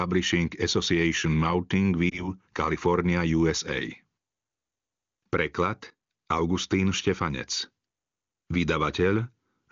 Publishing Association Mountain View, California, USA. Preklad Augustín Štefanec Vydavateľ